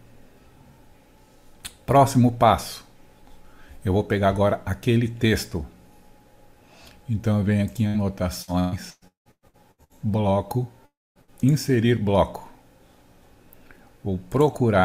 Próximo passo. Eu vou pegar agora aquele texto. Então eu venho aqui em anotações, bloco, inserir bloco. Vou procurar,